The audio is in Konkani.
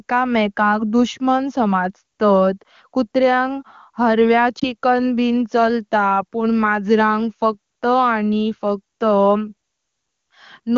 एका मेकाक दुश्मन समजता। कुत्रांग हरव्या चिकन बी चालता पण माजरांग फक्त